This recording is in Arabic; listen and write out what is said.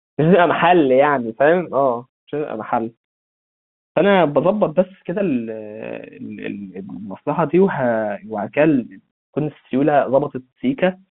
مش بيبقى محل يعني فاهم اه مش بيبقى محل فانا بظبط بس كده ال- ال- ال- المصلحه دي وه... وبعد كده ال- تكون السيوله ظبطت سيكا